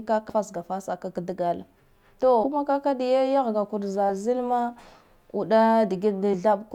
nika tasga fasaka gdala, to kuma kakaɗa yahga kur zara zilma uɗa digid thab